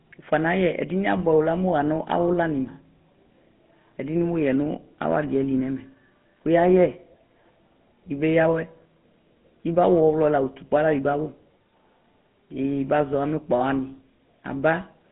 ʋfɔnayɛ ɛdini abʋɛ wʋla mʋ ʋfɔna mʋ nʋ awʋlani ma ɛdini mʋ wʋyɛnʋ awʋ aliɛli nɛmɛ wuyayɛ ibeya awɛ kibawu ɔwlɔ lao ʋtʋkpala ibawʋ ibazɔ anʋ ʋkpanawi aba